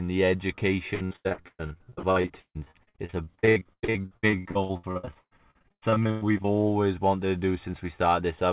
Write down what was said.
the education section of iTunes. It's a big, big, big goal for us. Something we've always wanted to do since we started this. That